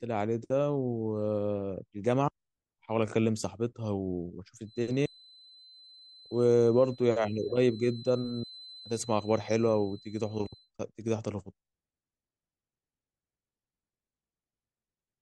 لي عليه ده وفي الجامعه هحاول اكلم صاحبتها واشوف الدنيا وبرضه يعني قريب جدا هتسمع اخبار حلوه وتيجي تحضر تيجي تحضر الخطوه